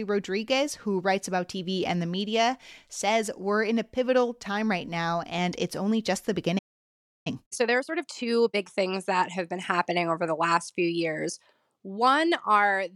Rodriguez, who writes about TV and the media, says we're in a pivotal time right now, and it's only just the beginning. So, there are sort of two big things that have been happening over the last few years. One are